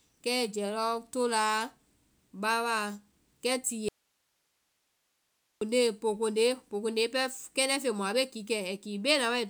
kɛ ai jɛɛ lɔ toláa. báwaa. kɛ tiɛɛ, kondee, pookonde, pookonde pɛɛ kɛndɛ́ feŋ mu a bee kikɛ, ai to bee na